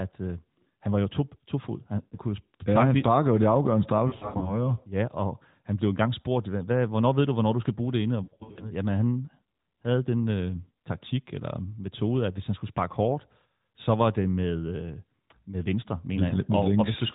at øh, han var jo to, to fod. Han, kunne sparke ja, han sparker jo det afgørende straffespark med højre. Ja, og han blev engang spurgt, hvad, hvornår ved du, hvornår du skal bruge det ene og bruge det andet? Jamen, han havde den, øh, taktik eller metode, at hvis han skulle sparke hårdt, så var det med, øh, med venstre, mener jeg. og, og hvis du skulle